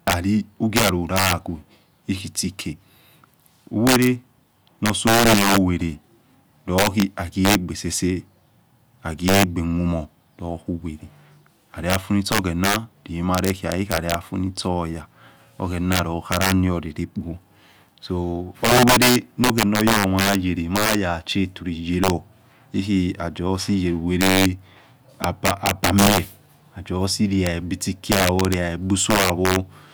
lalohugha lo lagwe hikhi itsiko, uwele nosone uwele loghi haghiegbe sasa ighiogbo mumor lohu uwele lali afu nisho oghena limare khia kikhi itso oya oghena lokharano oreretpo so hunu wele nor oghena yonaya yele maya shetili yelo hikhi ha justi yelu wele abamie itsi riabisikiawor riaegbe usohahor.